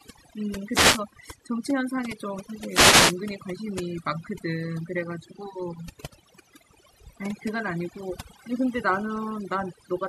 음, 그래서 정치 현상에 좀 사실 좀 은근히 관심이 많거든. 그래가지고, 에이, 그건 아니고. 아니, 근데 나는, 난 너가